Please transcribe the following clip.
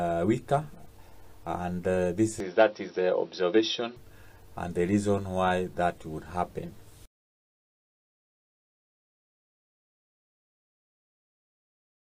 weaker and uh, this is that is the observation and the reason why that would happen